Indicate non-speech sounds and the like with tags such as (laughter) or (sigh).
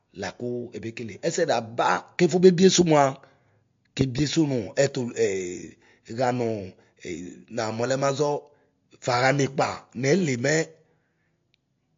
laku ebekele. Ɛsɛdi aba kefo bebiesu mua. kebiesu nu ɛtʋlʋ (hesitation) ɣanuu ee namu alɛ maʒɔ, faɣa. nikpa nɛli mɛ.ɛhɛ